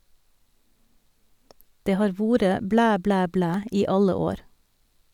Det har vore blæ, blæ, blæ i alle år.